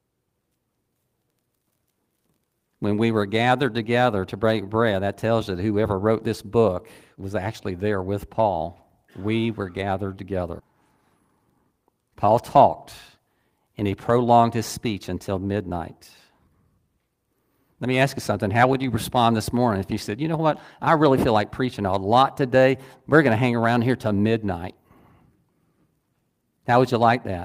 when we were gathered together to break bread, that tells you that whoever wrote this book was actually there with Paul. We were gathered together. Paul talked, and he prolonged his speech until midnight. Let me ask you something. How would you respond this morning if you said, you know what, I really feel like preaching a lot today. We're going to hang around here till midnight. How would you like that?